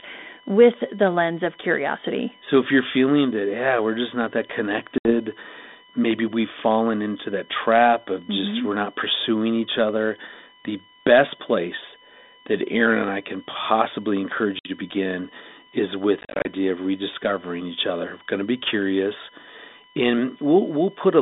with the lens of curiosity. So if you're feeling that, yeah, we're just not that connected, maybe we've fallen into that trap of just mm-hmm. we're not pursuing each other, the best place that Erin and I can possibly encourage to begin is with that idea of rediscovering each other. going to be curious. And we'll, we'll put a